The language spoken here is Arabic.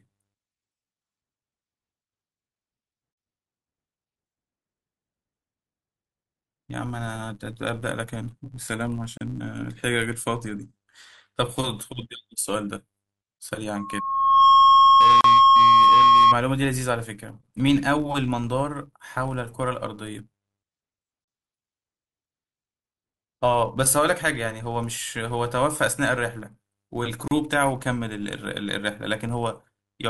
ايه يا عم انا ابدأ لك انا السلام عشان آه، الحجج الفاضية دي طب خد خد السؤال ده سريعا كده قول لي قول لي المعلومة دي لذيذة على فكرة مين اول من دار حول الكرة الأرضية اه بس هقول لك حاجة يعني هو مش هو توفى أثناء الرحلة والكرو بتاعه كمل ال- ال- ال- الرحلة لكن هو